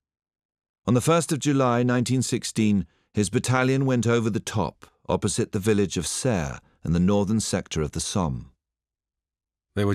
On the 1st of July 1916, his battalion went over the top opposite the village of Serre and the northern sector of the Somme. They were